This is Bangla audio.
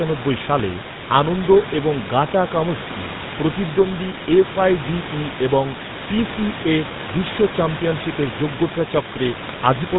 পচানব্বই সালে, আনন্দ এবং গাটা কামস্কি প্রতিদ্বন্দ্বী এফ আই ডি ই এবং পি সি এ বিশ্ব চ্যাম্পিয়নশিপের যোগ্যতা চক্রে আধিপত্য